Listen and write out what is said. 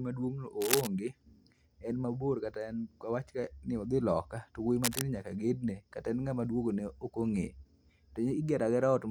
maduong'no oonge en mabor kata wawach kata ni odhi loka, to wuoyi matinni nyaka gedne kata en ng'ama duogone ok ong'e, to igera agera ot